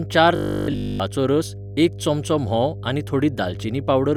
चार थेंबे लिंबाचो रस एक चमचो म्होंव आनी थोडी दालचिनी पावडर